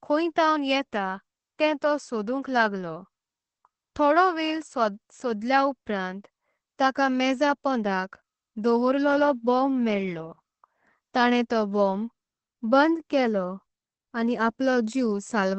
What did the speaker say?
कोई थांवन येता तें तो सोडूंक लागलो तोड़ो वेळ। सोडल्या उब्रांत ताका मेजा पोंध्याक दोवर्लो। बोंब मेलो ताणें तो बोंब बंद केलो आनी आपलो जीव सालवार